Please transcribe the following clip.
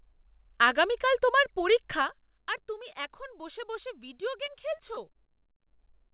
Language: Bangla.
আগামীকাল তোমার পরীক্ষা আর তুমি এখন বসে বসে ভিডিও গেম খেলছো?